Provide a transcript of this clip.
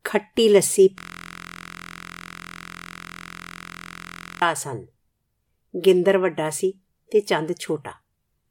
ਖੱਟੀ ਲੱਸੀ ਭਰਾ ਸਨ ਗਿੰਦਰ ਵੱਡਾ ਸੀ ਤੇ ਚੰਦ ਛੋਟਾ